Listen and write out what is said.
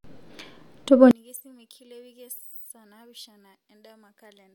toponiki esimu e kila ewiki saa naapishana endama kalenda